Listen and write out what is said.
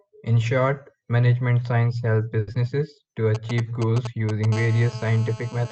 In short, management sciences help businesses to achieve goals using various scientific methods.